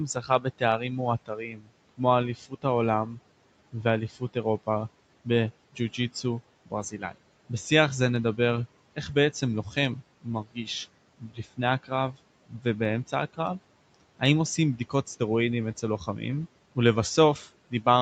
זכה בתארים מועטרים, כמו אליפות העולם ואליפות אירופה בג'ו-ג'יצו ברזילאי. בשיח זה נדבר איך בעצם לוחם מרגיש לפני הקרב ובאמצע הקרב? האם עושים בדיקות סטרואידים אצל לוחמים? ולבסוף, דיברנו